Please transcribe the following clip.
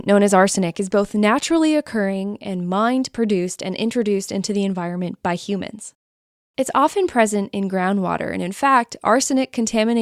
known as arsenic is both naturally occurring and mined produced and introduced into the environment by humans. It's often present in groundwater, and in fact, arsenic contaminated